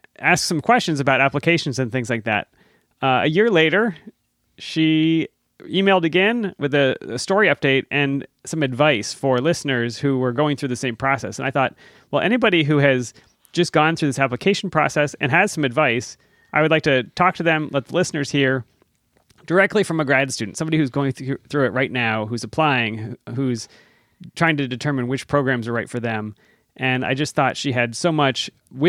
asked some questions about applications and things like that. Uh, a year later, she emailed again with a, a, story update and some advice for listeners who were going through the same process. And I thought, well, anybody who has just gone through this application process and has some advice, I would like to talk to them, let the listeners hear directly from a grad student, somebody who's going through it right now, who's applying, who's trying to determine which programs are right for them. And I just thought she had so much